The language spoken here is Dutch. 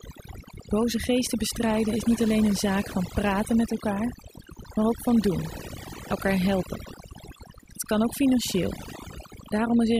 Boze geesten bestrijden is niet alleen een zaak van praten met elkaar, maar ook van doen, elkaar helpen. Dat kan ook financieel. Daarom is er